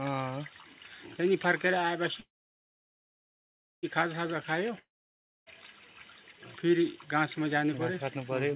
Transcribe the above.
त्यहाँदेखि फर्केर आएपछि खाजा साजा खायो फेरि घाँसमा जानु पर्यो काट्नु पऱ्यो